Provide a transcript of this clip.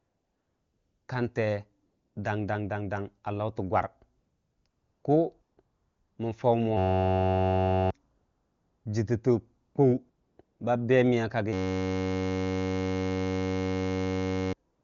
kante dang dang tə gwar ku mən gau mo jittə tə kwau ba beməya kaggə